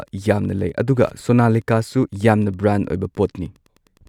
ꯌꯥꯝꯅ ꯂꯩ ꯑꯗꯨꯒ ꯁꯣꯅꯥꯂꯤꯀꯥꯁꯨ ꯌꯥꯝꯅ ꯕ꯭ꯔꯥꯟ ꯑꯣꯏꯕ ꯄꯣꯠꯅꯤ꯫